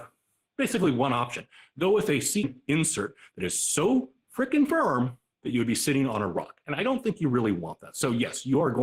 basically one option. Go with a seat cushion insert that is so freaking firm that you would be sitting on a rock. And I don't think you really want that. So yes, you are